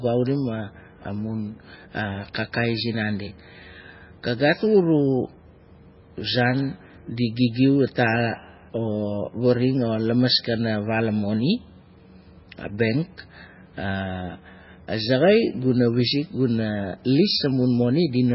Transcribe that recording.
lugautim amun kakaai sinnaandi. Ka gaat urua zaan di gigiu ata o varing o lamaskana vaal a moni. Benk. Azaxai. gu vizik guna lis amun moni dina